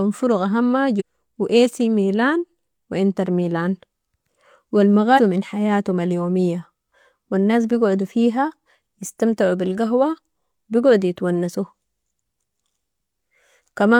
فرق اهمها و AC Milan و انتر ميلان و المقاهي جزو من حياتهم اليومية و الناس بيقعدوا فيها، يستمتعوا بالقهوة، بيقعدوا يتونسوا. كمان